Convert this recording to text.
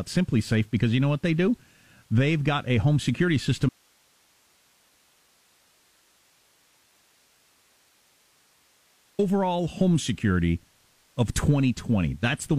SimpliSafe because you know what they do? They've got a home security system overall home security of 2020. That's the